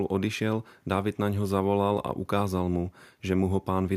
odišiel, Dávid na ňo zavolal a ukázal mu, že mu ho pán